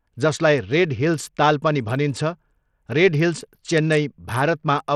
जसलाई Red Hills ताल पनि भनिन्छ, रेड हिल्स, चेन्नई, भारतमा